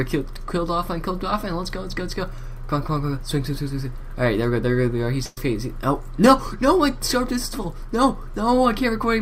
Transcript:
go. Killed, killed off and killed off and let's go, let's go, let's go. Come on, come on, come on. Swing, swing, swing, swing, swing. Alright, there we go, there we go, there we go. He's safe. He's, oh, no, no, my sharp distance fall. No, no, I can't record